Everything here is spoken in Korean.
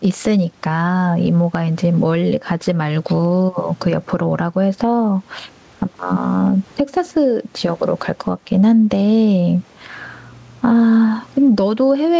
있으니까 이모가 이제 멀리 가지 말고 그 옆으로 오라고 해서 아, 텍사스 지역으로 갈 것 같긴 한데 아, 근데 너도